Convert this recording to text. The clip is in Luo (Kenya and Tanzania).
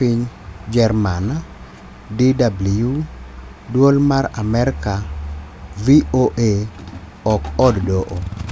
piny German- DW, dwol mar Amerka- VOA, ok od doho